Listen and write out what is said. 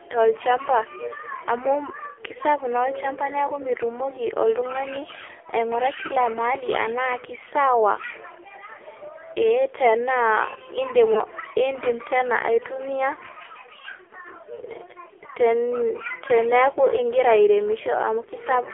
amu kesapuk na olchamba neaku mitumoki oltungani aimgurai kila mahali tanaa kisawa tanaa indim aitumia teneaku ingira aremisho amu kisapuk